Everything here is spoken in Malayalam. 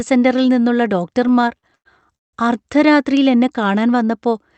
സെന്ററിൽ നിന്നുള്ള ഡോക്ടർമാർ അർദ്ധരാത്രിയിൽ എന്നെ കാണാൻ വന്നപ്പോ